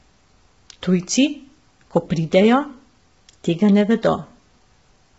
Tujci, ko pridejo, tega ne vedo.